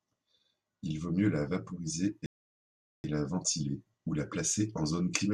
Il vaut mieux la vaporiser et la ventiler, ou la placer en zone